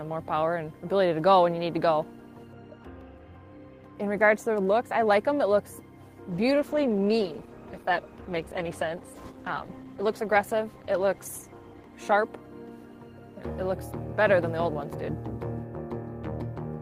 the more power and ability to go when you need to go. In regards to their looks, I like them. It looks beautifully mean, if that makes any sense. Um, it looks aggressive, it looks sharp, it looks better than the old ones did.